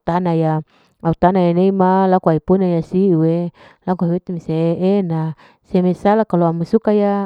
tana ya, au tana yanimal laku au puna siu'e, laku au hete mesa e'ena, seme sala kalu ami suka ya